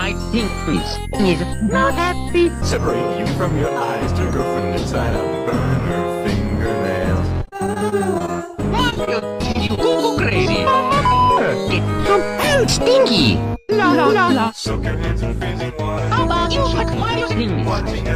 my pingas is not happy. Separate you from your eyes, to go from inside out, burn her fingernails. Mario, till you go, go crazy. Get compelled, stinky. La la la la. Soak your hands in freezing water. How about you, like my Mario? Watching as